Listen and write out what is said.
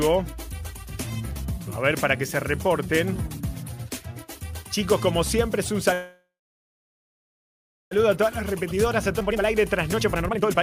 vivo. A ver, para que se reporten. Chicos, como siempre, es un saludo a todas las repetidoras, a todas poniendo al aire Trasnoche Paranormal en todo el